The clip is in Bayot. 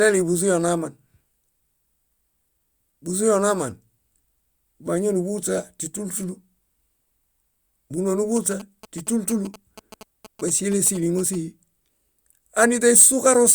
niɭalebuzui onaoman. Buzui onaoman, bañon níḃuhuśa tĩ túlu túlu, búnoonuḃuhuśa tĩ túlu túlu, báŝiele síliŋosihi. Áiźaisuġarosi,